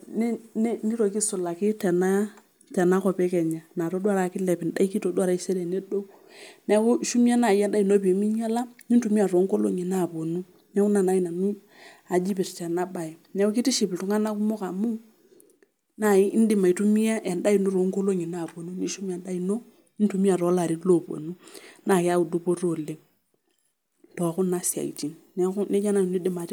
nitoki aisulaki tenakop eikinga naa todua taata kiilep indaikin ore taisere nedou, Neeku ishumie naa endaa ino peeminyiala nintumiya toonkolongi naaponu, neeku ina naai pajito kiship ena bae, kitiship iltunganak kumok amu indim aitumiya endaa ino toonkolongi napuonu nishumie endaa ino nintumiya toolarin ooponu. Neeku nejia aidim nanu